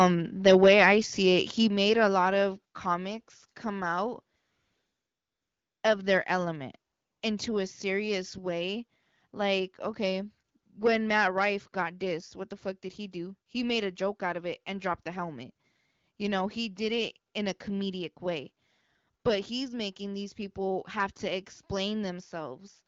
um the way I see it, he made a lot of comics come out of their element into a serious way. Like, okay, when Matt Rife got dissed, what the fuck did he do? He made a joke out of it and dropped the helmet. You know, he did it in a comedic way. But he's making these people have to explain themselves.